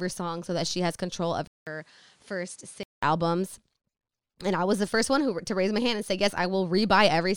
her songs so that she has control of her first six albums. And I was the first one who to raise my hand and say, Yes, I will re-buy every